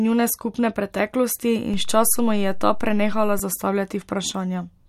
njune skupne preteklosti, in sčasoma ji je ta prenehala zastavljati vprašanja.